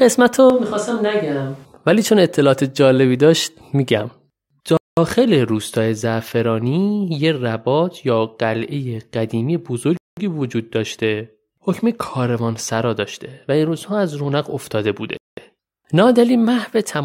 قسمت رو میخواستم نگم ولی چون اطلاعات جالبی داشت میگم داخل روستای زعفرانی یه رباط یا قلعه قدیمی بزرگی وجود داشته حکم کاروان سرا داشته و این روزها از رونق افتاده بوده نادلی محو